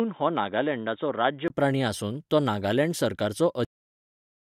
हो नागालँडाचो राज्य प्राणी आसून तो नागालँड सरकाराचो